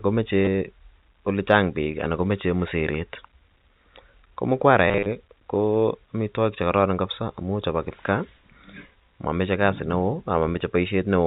komoche olechang beek anan komoche elee sereet, ko mukwaraek ko amitwokik chekororon kabisaa amun chebo kipkaa amomoche kasi neoo amamoche boishet neoo,